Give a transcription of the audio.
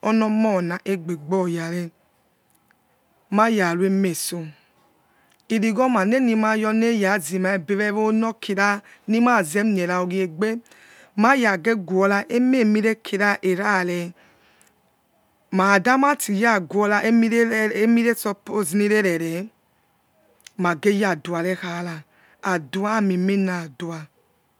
naegbebojare mayaruentess trigho manenimayonerazimabe wenso newonokirs masemieraggiegbe maya greguora umemarskirgevare mekada marttraguora amiresumepose merere maggeyasua rekhans adria moimene adua